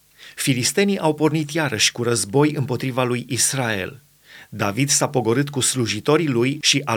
Filistenii au pornit iarăși cu război împotriva lui Israel. David s-a pogorât cu slujitorii lui și a